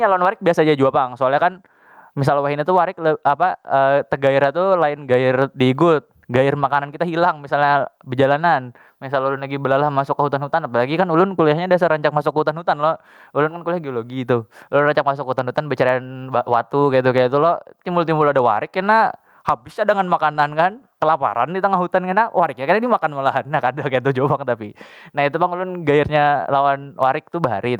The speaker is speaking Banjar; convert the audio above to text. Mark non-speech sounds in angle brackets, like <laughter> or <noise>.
lawan warik biasa jua pang soalnya kan misal wahini tu warik <hesitation> apa <hesitation> tegaer nya tu lain gaer diigut gaer makanan kita hilang misalnya bejalanan misal ulun lagi belalah masuk ke hutan- hutan apalagi kan ulun kuliahnya rancak masuk hutan- hutan lo ulun kan kuliah geologi tu lalu rancak masuk hutan- hutan becarian watu ketu- ketu lo timbul- timbul ada warik kena habis nya dengan makanan kan kelaparan kita ditengah hutan kena wariknya kena dimakan walahan na kada ketu jua pang tapi, na itu pang ulun gair nya lawan warik tu bahari